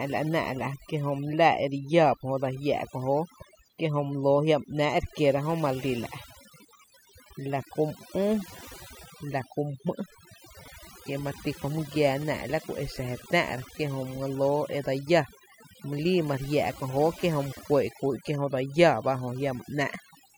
la’, náá’ la’ kié’ jö my láá e re iää ba ejö kié jö dese jiáá’ kö jóoó, kié jö my lóo e jiama ‘náá’ ere kiera jö ma re lí la’, la kú my üü, la kú my jmý’, kiíe’ ma re ti kö jmy giⱥⱥ náá’ e la ku exa kö je re tⱥⱥ’ra kié’ jö my lóo e dse lláá my líi ma re jiaa’ kö jóoó kié’ jö my kuɇɇ’ kú’n kié’ jö dse lláá ba ejö jiama ‘náá’.